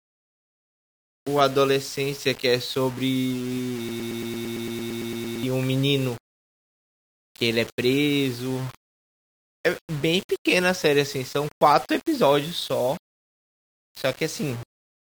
o Adolescência, que é sobre um menino que ele é preso. É bem pequena a série, assim, são quatro episódios só. Só que, assim,